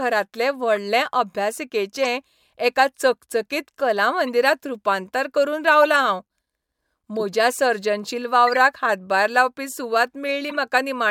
घरांतले व्हडले अभ्यासिकेचें एका चकचकीत कलामंदिरांत रूपांतर करूंक रावलां हांव. म्हज्या सर्जनशील वावराक हातभार लावपी सुवात मेळ्ळी म्हाका